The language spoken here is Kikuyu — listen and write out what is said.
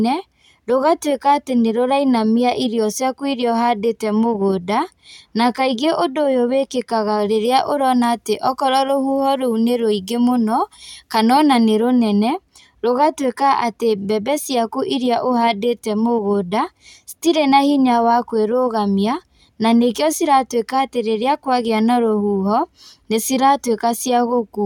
rũgatuĩka atĩ nĩrũrainamia irio ciaku iria ũhandĩte mũgũnda, na kaingĩ ũndũ ũyũ wĩkĩkaga rĩrĩa ũrona atĩ okorwo rũhuho rũu nĩ rũingĩ mũno, kana ona nĩrũnene, rũgatuĩka atĩ mbembe ciaku iria ũhandĩte mũgũnda, citirĩ na hinya wa kwĩrũgamia, na nĩkĩo ciratuĩka atĩ rĩrĩa kwagĩa na rũhuho, nĩciratuĩka cia gũkuo,